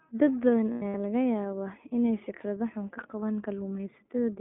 Dad badan ayaa laga yaabaa inay fikrado xun ka qabaan kalluumaysatada